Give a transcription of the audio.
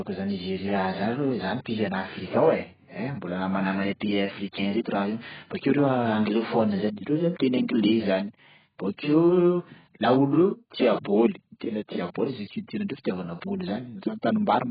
zany Nigeria zany aloha e zany pays an'Afrika ao e ein, mbola namanamanay pays africains reto raha io. Bakeo reo anglophone zany, reo zany miteny anglais zany. B 么 keo laolo reo tia b 么 ly, tena tia b 么 ly zay culturandreo fitiavana b 么 ly zany, hatrany tanimbary